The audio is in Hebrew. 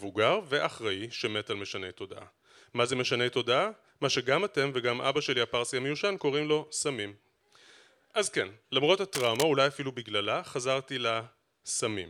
מבוגר ואחראי שמת על משנה תודעה. מה זה משנה תודעה? מה שגם אתם וגם אבא שלי הפרסי המיושן קוראים לו סמים. אז כן, למרות הטראומה, אולי אפילו בגללה, חזרתי לסמים.